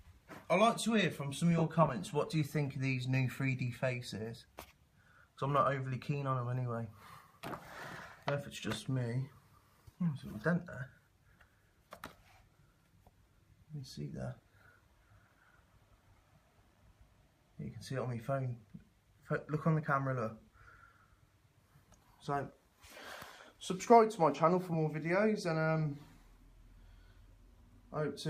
I'd like to hear from some of your comments. What do you think of these new 3D faces? Because I'm not overly keen on them anyway. if it's just me. Hmm, there's a little dent there. You can see that. You can see it on my phone. Look on the camera, look. So, subscribe to my channel for more videos and um, I hope